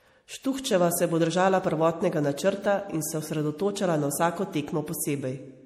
Štuhčeva se bo držala prvotnega načrta in se osredotočala na vsako tekmo posebej.